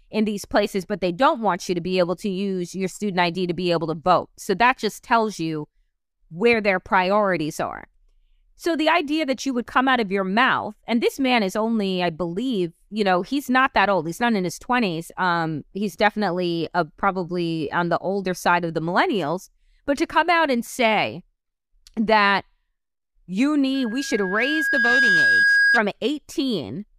in these places, but they don't want you to be able to use your student ID to be able to vote. So that just tells you where their priorities are. So the idea that you would come out of your mouth, and this man is only, I believe, you know, he's not that old. He's not in his 20s. Um, he's definitely uh, probably on the older side of the millennials. But to come out and say that you need, we should raise the voting age from 18,